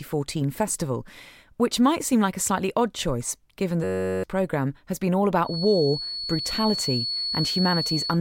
2014 festival, which might seem like a slightly odd choice given that programme has been all about war, brutality, and humanity's